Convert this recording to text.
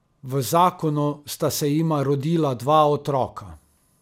V zakonu sta se jima rodila dva otroka.